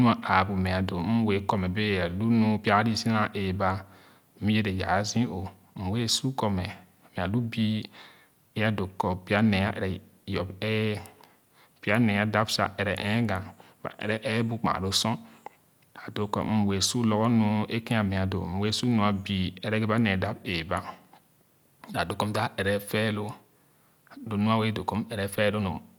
kɔmɛ bece a lu nu pya ali so naa eeba m yere dee yaa a zü oo mbee su kɔ mɛ alu bü e doo kɔ pya nee a ɛrɛ yor ɛɛ pya nee a dap sa ɛrɛ ɛgdh ba ɛrɛ ɛɛbu kpaa lo sor adoo kɔ m wɛɛ su lorgor e ken a neah doo m wɛɛ su nia bü ɛgere ba nee dap eeba sa doo kɔ m dap ɛrɛ ɛfɛɛloo lo nu a wɛɛ doo kɔ m ɛrɛ nor